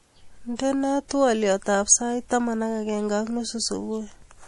Indenee twoliotab sait taman ak agenge ak nusu subui